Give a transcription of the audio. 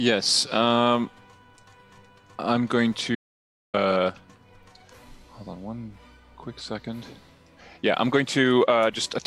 Yes, um, I'm going to uh, hold on one quick second. Yeah, I'm going to uh, just